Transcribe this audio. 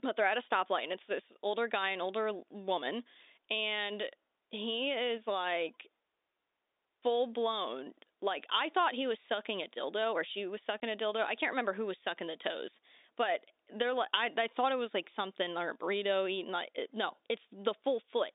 but they're at a stoplight and it's this older guy and older woman and he is like full blown like i thought he was sucking a dildo or she was sucking a dildo i can't remember who was sucking the toes but they're like I, I thought it was like something or a burrito eating like no it's the full foot